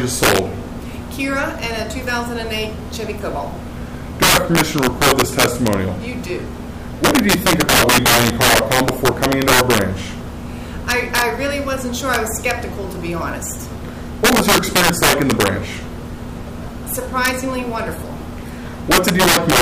just sold? Kira and a 2008 Chevy Cobalt. Do I have permission to record this testimonial? You do. What did you think about WeBuyAnyCar.com before coming into our branch? I, I really wasn't sure. I was skeptical, to be honest. What was your experience like in the branch? Surprisingly wonderful. What did you like most